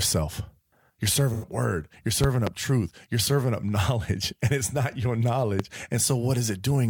yourself. You're serving up word. You're serving up truth. You're serving up knowledge and it's not your knowledge. And so what is it doing?